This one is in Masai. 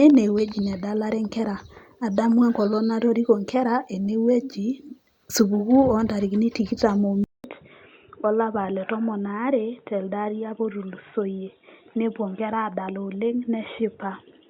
naa ewueji nedalare inkera , adamu enkolong' natoriko inkera ene wueji, supukuuoo ntarikini tomon oo miet aolari le tomon are telde ari opa otulusoyie [25/12/2024] nepuo inkera aadala oleng' neshipa.